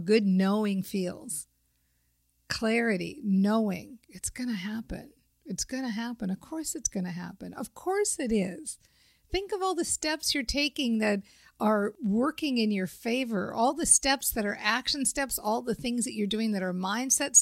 good knowing feels. Clarity, knowing, it's going to happen. It's going to happen. Of course, it's going to happen. Of course, it is. Think of all the steps you're taking that are working in your favor, all the steps that are action steps, all the things that you're doing that are mindset